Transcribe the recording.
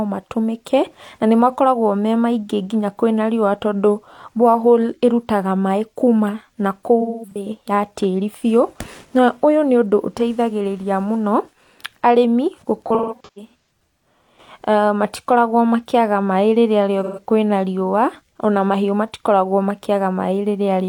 matũmĩke, na nĩmakoragwo me maingĩ nginya kwina riũa tondũ borehole ĩrutaga maĩ kũũma nakũu thĩ ya tĩĩri biũ, na ũyũ nĩ ũndũ ũteithagĩrĩria mũno arĩmi gũkorwo atĩ matikoragwo makĩaga maĩ rĩrĩa rĩothe kwina riũa, ona mahiũ matikoragwo makĩaga maĩ rĩrĩa